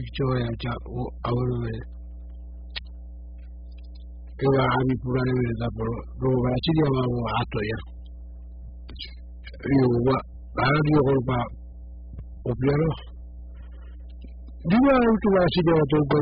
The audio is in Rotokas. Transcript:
kepa sovaraia osa eva purarevere ruvarua vova atoia. Iu uva vara rori gorupa upiaro, riroara rutu ruvaruara toupai